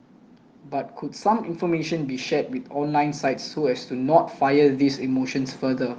but could some information be shared with online sites so as to not fire these emotions further